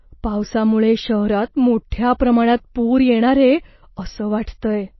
पावसामुळे शहरात मोठ्या प्रमाणात पूर येणारे असं वाटतंय.